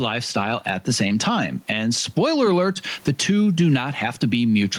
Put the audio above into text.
lifestyle at the same time. And spoiler alert, the two do not have to be mutually